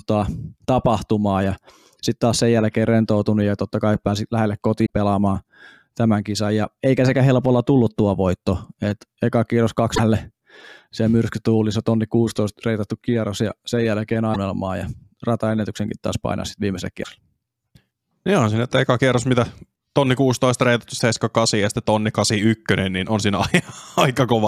kohtaa tapahtumaa ja sitten taas sen jälkeen rentoutunut ja totta kai pääsi lähelle kotiin pelaamaan tämän kisan. Ja eikä sekä helpolla tullut tuo voitto. Et eka kierros kaksi päälle, se myrskytuulissa tonni 16 reitattu kierros ja sen jälkeen unelmaa ja rataennetyksenkin taas painaa sitten viimeisellä kierroksella. Joo, siinä että eka kierros mitä tonni 16 reitottu, 78 ja sitten tonni 81, niin on siinä aika kovaa